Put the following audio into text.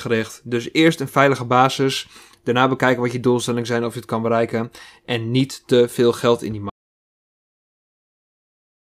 ingericht. Dus eerst een veilige basis. Daarna bekijken wat je doelstellingen zijn, of je het kan bereiken. En niet te veel geld in die